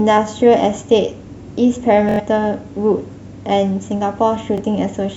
Industrial Estate East Perimeter Road and Singapore Shooting